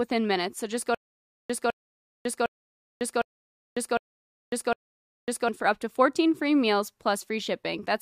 within minutes. So just go for up to 14 free meals plus free shipping. That's